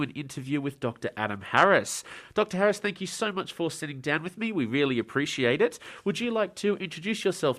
an interview with Dr. Adam Harris. Dr. Harris, thank you so much for sitting down with me. We really appreciate it. Would you like to introduce yourself